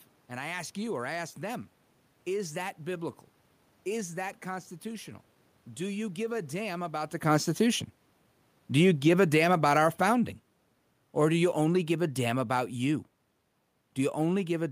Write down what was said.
and I ask you, or I ask them, is that biblical? Is that constitutional? Do you give a damn about the Constitution? Do you give a damn about our founding? Or do you only give a damn about you? Do you only give a